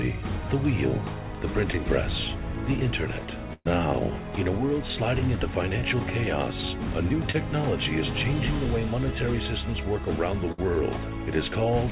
The wheel, the printing press, the internet. Now, in a world sliding into financial chaos, a new technology is changing the way monetary systems work around the world. It is called